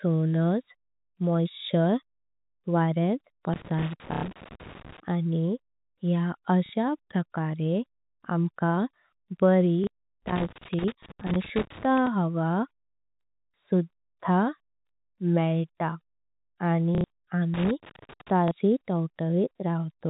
मोइस्टर। वर्यां पसरता आनी या अश्या प्रकारे आमका बारी। ताजी आनी शुध हवा मेळता।